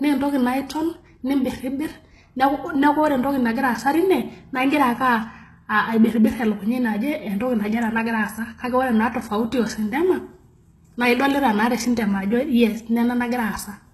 naa idol nibiribir neeku eru entoki nagira aasa tine naa igira ake aibiriibir elekunya ino ajo entoki naje nagira aasa. Kake ore naa tofauti oo sintema na idolita naa te sintema ajo yes nena nagira aasa.